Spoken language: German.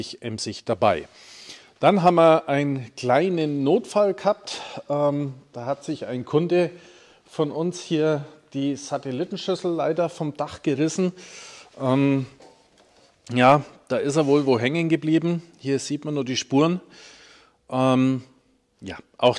emsig dabei. Dann haben wir einen kleinen Notfall gehabt. Ähm, da hat sich ein Kunde von uns hier die Satellitenschüssel leider vom Dach gerissen. Ähm, ja, da ist er wohl wo hängen geblieben. Hier sieht man nur die Spuren. Ähm, ja, auch